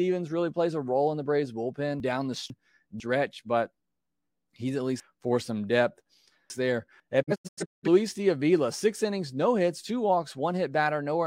Stephens really plays a role in the Braves bullpen down the stretch, but he's at least there for some depth. At Mississippi, Luis De Avila, six innings, no hits, two walks, one hit batter, no